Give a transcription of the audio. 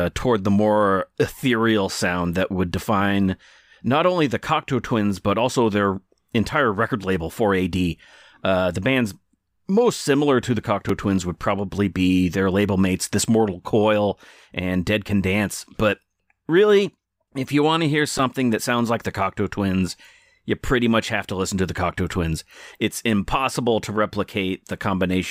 uh, toward the more ethereal sound that would define not only the Cocteau Twins, but also their entire record label, 4AD. Uh, the band's most similar to the Cocteau Twins would probably be their label mates, This Mortal Coil and Dead Can Dance. But really, if you want to hear something that sounds like the Cocteau Twins, you pretty much have to listen to the Cocteau Twins. It's impossible to replicate the combination